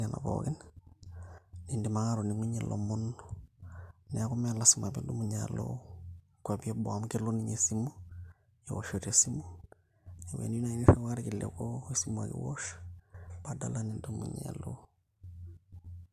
nena pookin nindim ake atoning'unyie ilomon neeku mee lasima piidumunye alo nkuapi eboo amu kelo ninye esimu, ewoshoto esimu neeku eniyieu naaji nirriwaa irkiliku esimu ake iwosh padala nidumunye alo